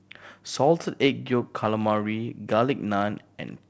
Salted Egg Yolk Calamari Garlic Naan and